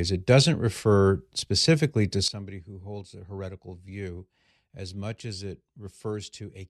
it doesn't refer specifically to somebody who holds a heretical view as much as it refers to a